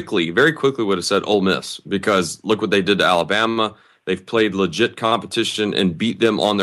quickly, very quickly, would have said Ole Miss because look what they did to Alabama. They've played legit competition and beat them on their